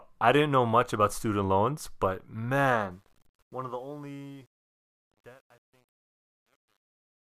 I didn't know much about student loans, but man, one of the only debt I think ever or